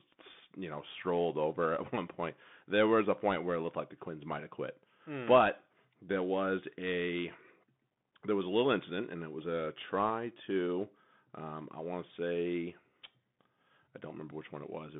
you know, strolled over at one point. There was a point where it looked like the Quins might have quit. Mm. But there was a there was a little incident, and it was a try to, um, I want to say, I don't remember which one it was. It